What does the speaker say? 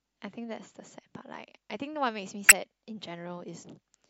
I think that's the sad part like I think what makes me sad in general is